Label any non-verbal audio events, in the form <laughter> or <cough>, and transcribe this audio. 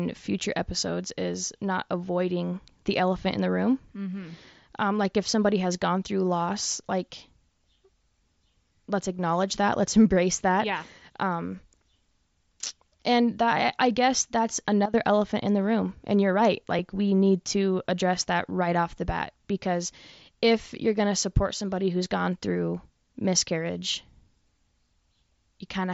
future episodes is not avoiding the elephant in the room. Mm-hmm. Um, like if somebody has gone through loss, like let's acknowledge that, let's <laughs> embrace that. Yeah. Um, and that I guess that's another elephant in the room. And you're right. Like we need to address that right off the bat because if you're going to support somebody who's gone through miscarriage, you kind of